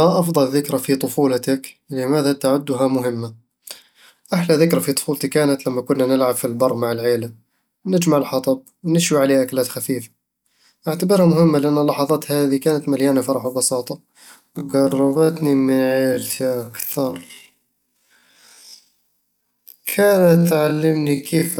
ما أفضل ذكرى في طفولتك؟ لماذا تعدّها مهمة؟ أحلى ذكرى في طفولتي كانت لما كنا نلعب في البر مع العيلة، نجمع الحطب ونشوي عليه أكلات خفيفة أعتبرها مهمة لأن اللحظات هذي كانت مليانة فرح وبساطة، وقربتني من عيلتي أكثر كانت تعلمني كيف